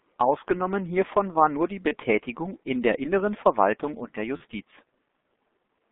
Ausgenommen hiervon war nur die Betätigung in der inneren Verwaltung und der Justiz.